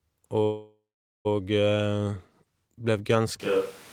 Og ble ganske det ble ganske kjedelig